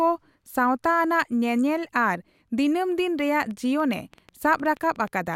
ᱥᱟᱣᱛᱟ ᱟᱱᱟᱜ ᱧᱮᱧᱮᱞ ᱟᱨ ᱫᱤᱱᱟᱹᱢᱫᱤᱱ ᱨᱮᱭᱟ ᱡᱤᱭᱚᱱ ᱮ ᱥᱟᱵ ᱨᱟᱠᱟᱵ ᱟᱠᱟᱫᱟ